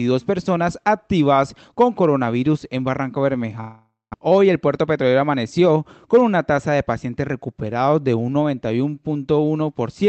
personas activas con coronavirus en Barranco Bermeja. Hoy el puerto petrolero amaneció con una tasa de pacientes recuperados de un 91.1%,